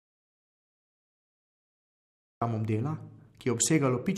programom dela, ki je obsegalo